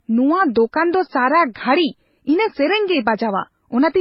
ᱱᱚᱶᱟ ᱫᱳᱠᱟᱱ ᱫᱚ ᱥᱟᱨᱟ ᱜᱷᱟᱹᱲᱤ ᱤᱱᱟᱹ ᱥᱮᱨᱮᱧ ᱜᱮᱭ ᱵᱟᱡᱟᱣᱼᱟ ᱚᱱᱟᱛᱤᱧ